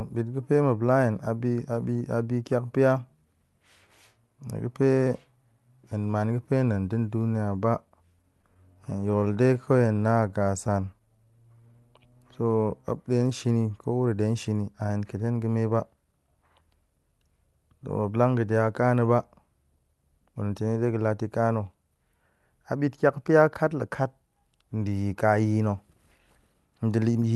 bit ga̱ muop la hen a bi a bi a bi tyak pia nie ga̱fe hen man ga̱pe tong ɗa̱ duniya ba, hen yol dai kawai hen na kasan, so muop ɗe shin ni, kowuro ɗe shin ni a hen ƙa̱t hen ga̱me ba, to muop lang ga̱de a ka na̱ ba balentane ɗe ga̱ lat ta̱ka na̱. A bit kyak pia kat la kat nɗe yi ka yi na̱ nɗe le- yi